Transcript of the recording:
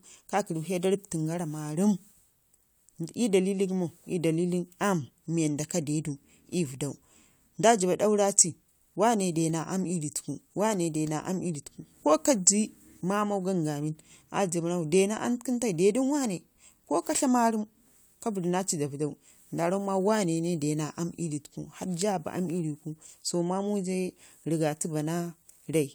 sai kaki riiwu da rap, cirigara marəm ii dalili gəmo ii dalili aam mii wanda ka dedu ii vədau. Nda dibba ɗaura ci wane de naa aam ii rii tuku. Wane de naa aam ii rii tuku ko ti mamamu gangamin aa dibba ramau de naa aam tukun tai dadain wane ko ka tlaa marəm ka varr naci da vədau nda ramau ma, wane ne de naa aam ii rii tuku henr jaa bii aam ii rii tuku so mamujaye rigata bana rai